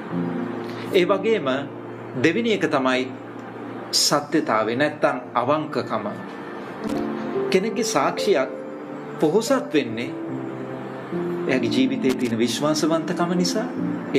ඒ වගේම දෙවෙනි එක තමයි සත්‍යතාවේ නැත්තම් අවංකකම. කෙනෙක්ගේ සාක්ෂියක් පොහොසත් වෙන්නේ එයාගේ ජීවිතයේ තියෙන විශ්වාසවන්තකම නිසා